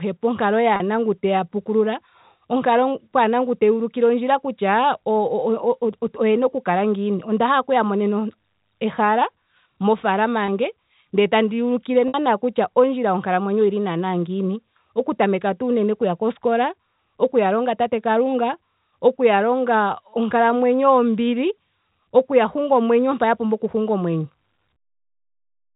yoluhepo. onkalo yaana ngu teya pukulula. onkalo pwaana ngu teya ulikile ondjila kutya o- o- o oyena oku kala ngiini. Onda hala okuya monena ehala mofaalama yandje. ndele tandiya ulikile naana kutya ondjila yonkalamwenyo oyili naana ngiini. Okutameka tuu unene okuya koskola. okuya longa tate kalunga. okuya longa onkalamwenyo yombili. okuya hunga omwenyo mpa ya pumbwa oku hungwa omwenyo